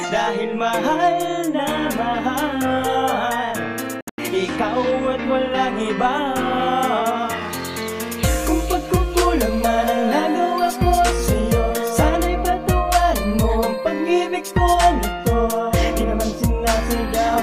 Dahil mahal na mahal Ikaw at walang iba Kung pagkukulang man ang nagawa ko sa'yo Sana'y patuwan mo ang